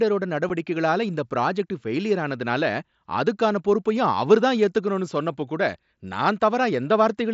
லீடரோட நடவடிக்கைகளால இந்த புராஜெக்ட் ஃபெயிலியரானதுனால அதுக்கான பொறுப்பையும் அவர்தான் ஏத்துக்கணும்னு சொன்னப்ப கூட நான் தவறா எந்த வார்த்தைகளையும்